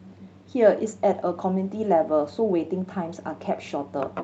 here it's at a community level so waiting times are kept shorter